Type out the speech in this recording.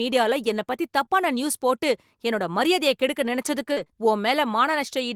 மீடியால என்னப் பத்தி தப்பான நியூஸ் போட்டு என்னோட மரியாதைய கெடுக்க நினச்சதுக்கு, உன் மேல மான நஷ்ட ஈடு